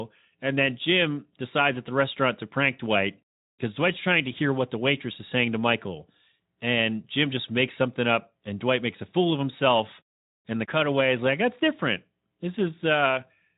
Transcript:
And then Jim decides at the restaurant to prank Dwight because Dwight's trying to hear what the waitress is saying to Michael. And Jim just makes something up, and Dwight makes a fool of himself. And the cutaway is like, that's different. This is, uh,